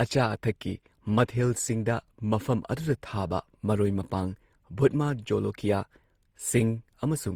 ꯑꯆꯥ ꯑꯊꯛꯀꯤ ꯃꯊꯦꯜꯁꯤꯡꯗ ꯃꯐꯝ ꯑꯗꯨꯗ ꯊꯥꯕ ꯃꯔꯣꯏ ꯃꯄꯥꯡ, ꯚꯨꯠꯃꯖꯣꯂꯣꯀ꯭ꯌꯥ, ꯁꯤꯡ ꯑꯃꯁꯨꯡ